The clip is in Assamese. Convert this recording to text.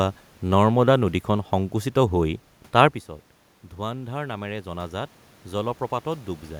নৰ্মদা নদীখন সংকুচিত হৈ তাৰ পিছত ধুৱান্ধাৰ নামেৰে জনাজাত জলপ্ৰপাতত ডুব